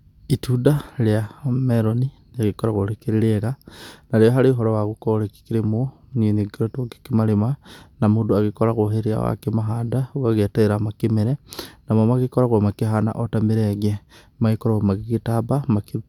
Itunda rĩa meroni nĩ rĩkoragwo rĩkĩrĩ rĩega narĩo harĩ ũhoro wa gũkorwo rĩgĩkĩrĩmwo niĩ nĩ ngoretwo ngĩkĩmarĩma. Na mũndũ agĩkoragwo rĩrĩa wakĩmahanda ũgagĩeterera makĩmere namo magĩkoragwo makĩhana ota mĩrenge. Makoragwo magĩgĩtamba makĩrutaga